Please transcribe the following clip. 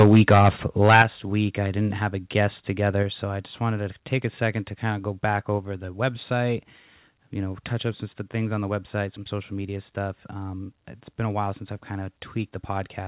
a week off last week. I didn't have a guest together, so I just wanted to take a second to kind of go back over the website, you know, touch up some st- things on the website, some social media stuff. Um, it's been a while since I've kind of tweaked the podcast,